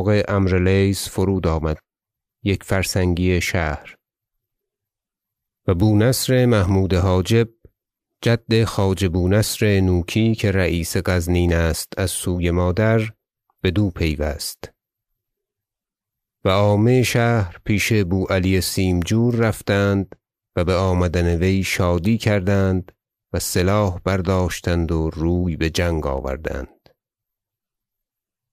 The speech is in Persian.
امرلیس فرود آمد یک فرسنگی شهر و بونصر محمود حاجب جد خاج بونصر نوکی که رئیس قزنین است از سوی مادر به دو پیوست و عامه شهر پیش بو علی سیمجور رفتند و به آمدن وی شادی کردند و سلاح برداشتند و روی به جنگ آوردند